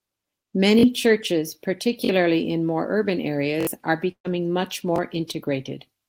Many churches, particularly in more urban areas, are becoming much more integrated.